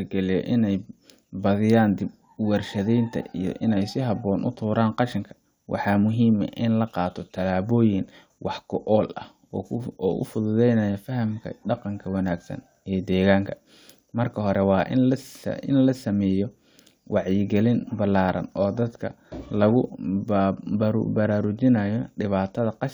dhiirigaliyo inay badiyaan dhib u warshadeynta oo ay si haboon u tuuraan qashinka, waxaa muhiim ah in la qaato tallaabooyin wax ku ool ah oo fududeynaya fahamka iyo dhaqanka wanaagsan ee deegaanka. Marka hore, waa in la sameeyo wacyigelin ballaaran oo dadka lagu baraarujiyo dhibaatada